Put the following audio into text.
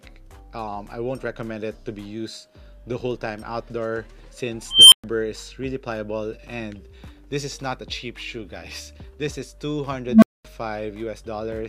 um, I won't recommend it to be used the whole time outdoor since rubber is really pliable and this is not a cheap shoe guys this is 225 us dollars